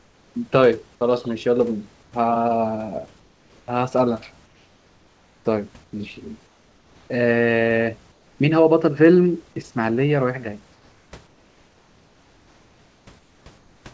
طيب خلاص ماشي يلا بينا ه... هسألك طيب ماشي آه... مين هو بطل فيلم إسماعيلية رايح جاي